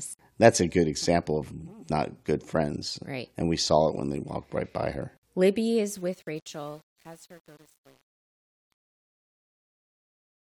That's a good example of not good friends, right? And we saw it when they walked right by her. Libby is with Rachel, has her go to sleep and then she goes over to Toby's house.